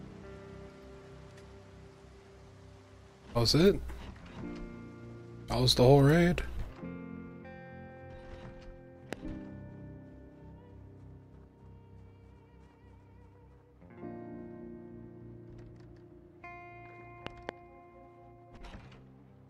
That was it. That was the whole raid.